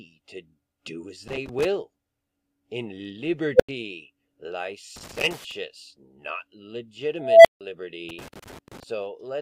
to do as they will in liberty, licentious, not legitimate liberty. So